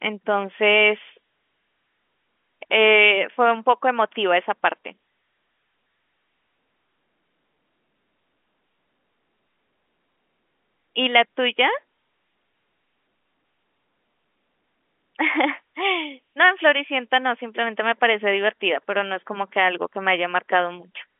Entonces, eh, fue un poco emotiva esa parte. ¿Y la tuya? No, en Floricienta no, simplemente me parece divertida, pero no es como que algo que me haya marcado mucho.